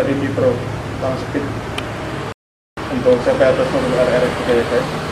dari Bipro stang speed untuk CP150 RR GDP